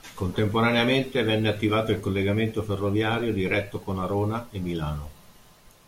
Contemporaneamente venne attivato il collegamento ferroviario diretto con Arona e Milano.